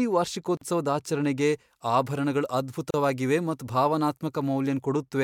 ವಾರ್ಷಿಕೋತ್ಸವದ್ ಆಚರಣೆಗೆ ಆಭರಣಗಳ್ ಅದ್ಭುತವಾಗಿವೆ ಮತ್ ಭಾವನಾತ್ಮಕ ಮೌಲ್ಯನ್ ಕೊಡುತ್ವೆ